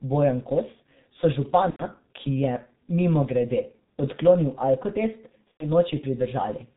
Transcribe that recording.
Bojan Kos, so župana, ki je, mimogrede, odklonil alkotest, sinoči pridržali.